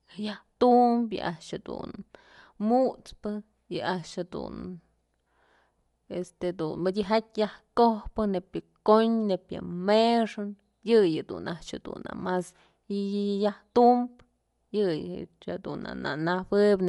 masyajtum yë a'ax jedun mut'spë, yë a'ax jedun este dun mëdyëjatyë yajkojpë neyb yë kondyë, mëxën yëyë dun a'ax mas yajtum yëyëch dun na najuëb